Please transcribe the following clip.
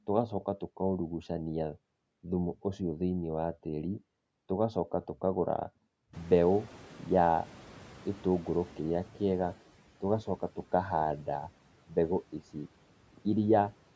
tũgacoka tũkaurugũcania thumu ũcio thĩiniĩ wa tĩri. Tũgacoka tũkagũra mbeũ ya gĩtũngũrũ kĩrĩa kĩega, tũgacoka tũkahanda mbegũ ici, iria